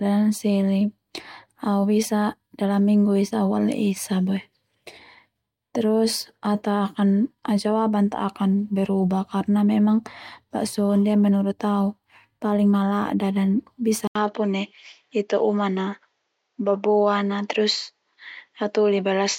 nanseli au bisa dalam minggu esa au u'a laiesa boe Terus au jawaban ta akan berubah karena memang bakso ndia menurut au paling mala'da dan bisa hapun nai uman a baboan a terus hatoli boe